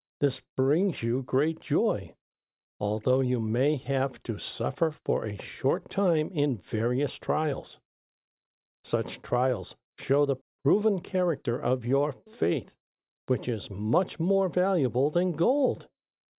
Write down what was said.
This brings you great joy, although you may have to suffer for a short time in various trials. Such trials show the proven character of your faith, which is much more valuable than gold,